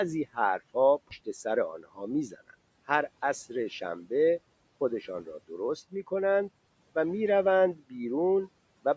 بعضی حرفها پشت سر آنها میزنند هر عصر شنبه خودشان را درست میکنند و میروند بیرون و